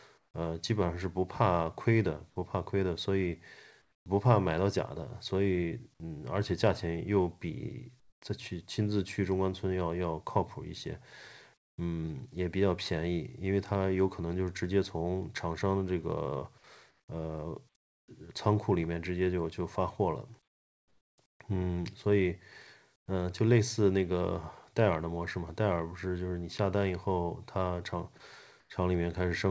呃，基本上是不怕亏的，不怕亏的，所以不怕买到假的，所以嗯，而且价钱又比再去亲自去中关村要要靠谱一些。嗯，也比较便宜，因为它有可能就是直接从厂商的这个呃仓库里面直接就就发货了。嗯，所以嗯，就类似那个戴尔的模式嘛，戴尔不是就是你下单以后，它厂厂里面开始生